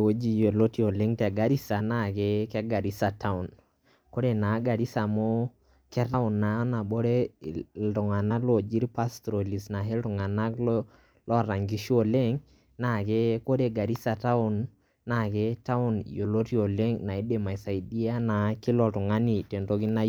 ewueji yioloti oleng te Garissa na ke Garissa town ore naa Garissa amu ke town naa nabore loji pastrolist na he iltunganak loota oleng na ke ore Garissa town na [cstown yioloti oleng naidim aisaidia naa kila oltungani tentoki nayieu